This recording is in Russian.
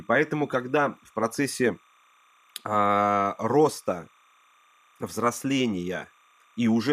поэтому, когда в процессе э, роста, взросления и уже